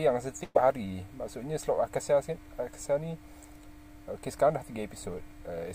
tayang setiap hari. Maksudnya slot Akasia, Akasia ni okay, sekarang dah 3 episod. Uh,